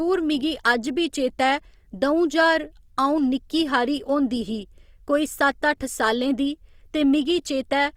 जरूर मिगी अज्ज बी चेता ऐ दौं ज्हार अं'ऊ निक्की हारी होंदी ही कोई सत्त अट्ठ सालै दी ते मिगी चेता